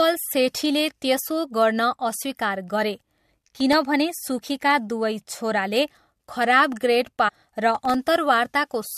सेठीले त्यसो गर्न अस्वीकार गरे किनभने सुखीका दुवै छोराले खराब ग्रेड र अन्तर्वार्ताको